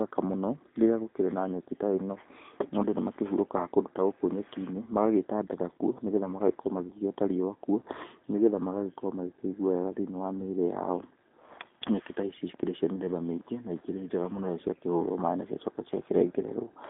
gũthaka mũno, rĩrĩa gũkĩrĩ na nyeki ta ĩno, andũ nĩ makĩhuurũkaga kũndũ ta gũkũ nyeki-inĩ, magagĩtandatha kuo, nĩgetha magagĩkorwo magĩgĩota riũa kuo, nĩgetha magagĩkorwo magĩkĩigua wega thĩiniĩ wa mĩĩrĩ yao. Nyeki ta ici cikĩrĩ cia mĩthemba mĩingĩ na ikĩrĩ njega mũno rĩrĩa ciakĩhũrwo maĩ na ciacoka ciakĩrengererwo.